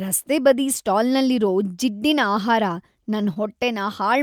ರಸ್ತೆಬದಿ ಸ್ಟಾಲ್‌ನಲ್ಲಿರೋ ಜಿಡ್ಡಿನ್ ಆಹಾರ ನನ್ ಹೊಟ್ಟೆನ ಹಾಳ್